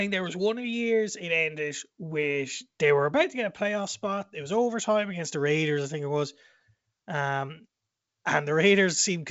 think there was one of the years it ended with they were about to get a playoff spot. It was overtime against the Raiders, I think it was. Um, and the Raiders seemed